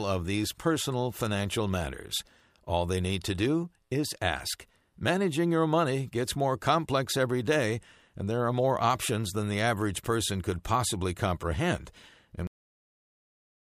of these personal financial matters. All they need to do is ask. Managing your money gets more complex every day, and there are more options than the average person could possibly comprehend. And